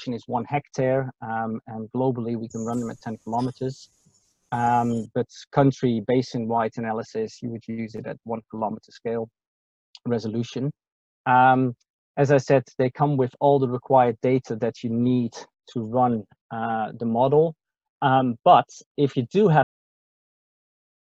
is one hectare, um, and globally we can run them at 10 kilometers. Um, but country basin-wide analysis, you would use it at one kilometer scale resolution. Um, as I said, they come with all the required data that you need to run uh, the model. Um, but if you do have